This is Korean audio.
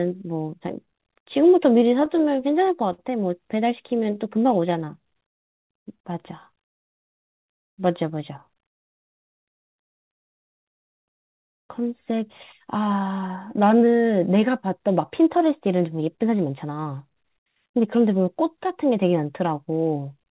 뭐 자- 지금부터 미리 사두면 괜찮을 것 같아. 뭐 배달시키면 또 금방 오잖아. 맞아. 맞아, 맞아. 컨셉. 아, 나는 내가 봤던 막 핀터레스트 이런 데 보면 예쁜 사진 많잖아. 근데 그런데 보면 꽃 같은 게 되게 많더라고.